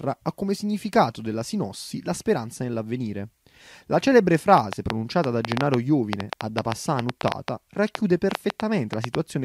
ha come significato della sinossi la speranza nell'avvenire. La celebre frase pronunciata da Gennaro Iovine a Da Passà Nuttata racchiude perfettamente la situazione